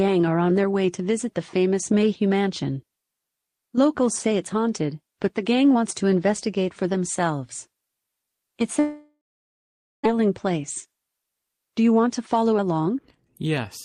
gang are on their way to visit the famous Mayhew Mansion. Locals say it's haunted, but the gang wants to investigate for themselves. It sounds thrilling place. Do you want to follow along? Yes.